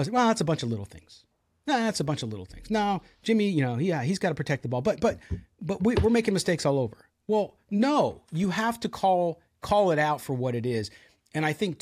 was it? Well, that's a bunch of little things. Nah, that's a bunch of little things. No, Jimmy, you know, yeah, he's got to protect the ball, but but but we, we're making mistakes all over. Well, no, you have to call call it out for what it is. And I think